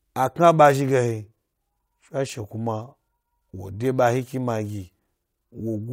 twashe kuma wo de ba hikima gi, gu